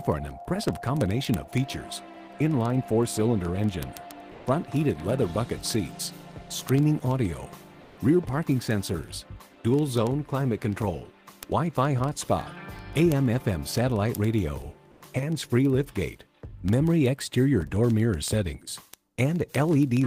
for an impressive combination of features. Inline four-cylinder engine, front heated leather bucket seats, streaming audio, rear parking sensors, dual zone climate control, Wi-Fi hotspot, AM FM satellite radio, hands-free liftgate, memory exterior door mirror settings, and LED low